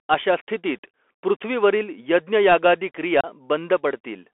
अशा स्थितीत पृथ्वीवरील यज्ञयागादी क्रिया बंद पडतील.